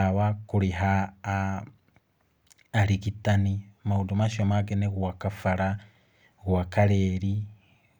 ndawa, kũrĩha arigitani, maũndũ macio mangĩ nĩ gwaka bara, gwaka reri,